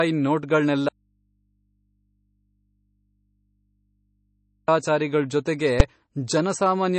ನೋಟ್ಗಳ್ನೆಲ್ಲ ಭ್ರಷ್ಟಚಾರಿಗಳ್ ಜೊತೆಗೆ ಜನಸಾಮಾನ್ಯರ್ಗೂ